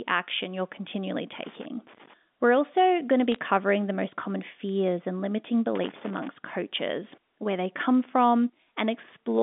action you're continually taking. We're also going to be covering the most common fears and limiting beliefs amongst coaches, where they come from, and explore